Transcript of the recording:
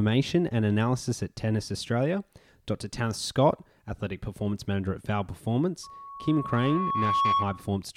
Information and Analysis at Tennis Australia, Dr. Tannath Scott, Athletic Performance Manager at Vald Performance, Kim Crane, National High Performance